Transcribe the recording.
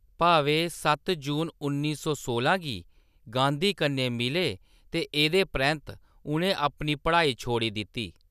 भावे सत्त जून उन्नी सौ सोलां गी गांधी कन्नै मिले ते एह्‌‌‌दे परैंत्त उʼनें अपनी पढ़ाई छोड़ी दित्ती।